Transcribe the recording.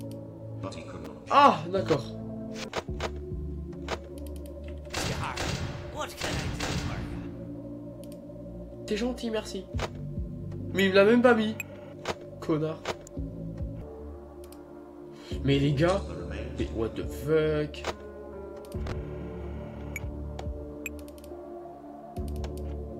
Ah, d'accord. T'es gentil, merci. Mais il me l'a même pas mis. Connard. Mais les gars, mais what the fuck